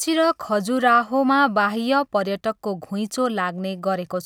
र खजुराहोमा बाह्य पर्यटकको घुइँचो लाग्ने गरेको